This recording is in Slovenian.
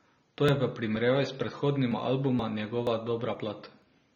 To je v primerjavi s predhodnima albumoma njegova dobra plat.